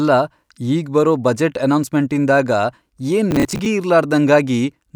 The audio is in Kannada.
ಅಲ್ಲಾ ಈಗ್ ಬರೋ ಬಜೆಟ್ ಅನೌನ್ಸ್ಮೆಂಟಿಂದಾಗ ಏನ್ ನೆಚ್ಚಿಗಿ ಇರ್ಲಾರ್ದಂಗಾಗಿ